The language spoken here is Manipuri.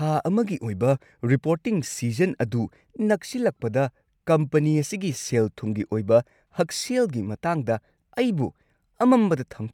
ꯊꯥ ꯑꯃꯒꯤ ꯑꯣꯏꯕ ꯔꯤꯄꯣꯔꯇꯤꯡ ꯁꯤꯖꯟ ꯑꯗꯨ ꯅꯛꯁꯤꯜꯂꯛꯄꯗ ꯀꯝꯄꯅꯤ ꯑꯁꯤꯒꯤ ꯁꯦꯜ-ꯊꯨꯝꯒꯤ ꯑꯣꯏꯕ ꯍꯛꯁꯦꯜꯒꯤ ꯃꯇꯥꯡꯗ ꯑꯩꯕꯨ ꯑꯃꯝꯕꯗ ꯊꯝꯈꯤꯕ